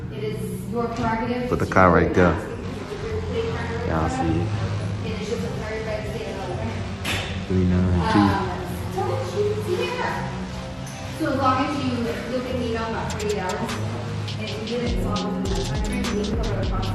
It is your prerogative. Put the car right there. Y'all see it. Three nine um, two. So as long as you look at me, you know about three hours, and you get it solved.